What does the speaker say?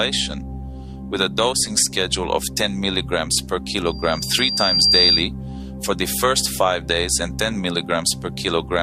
with a dosing schedule of 10 milligrams per kilogram three times daily for the first five days and 10 milligrams per kilogram